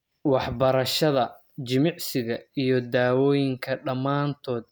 Waxbarashada, jimicsiga, iyo dawooyinka dhamaantood aad bay muhiim ugu yihiin maaraynta AS.